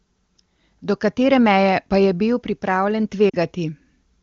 Do katere meje pa je bil pripravljen tvegati?